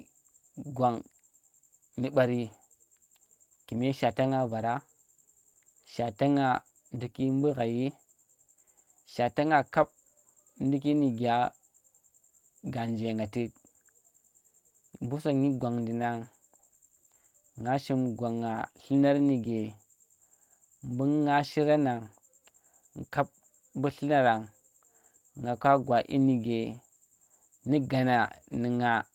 gwang nu ɓari kume shata nga vara, shata nga nduki ɓu ghaiyi, shata nga kap nduki nu gya gan nje nga tuk. Mbu snoyi gwanɗi nang, nga shim gwan nga tlunor nuge, mbu nga shiran nang kap mbu llunarang, nga ka gwa dyi nuke nu gana nu̱ nga